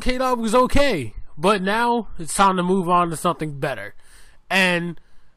Dog was okay, but now it's time to move on to something better. And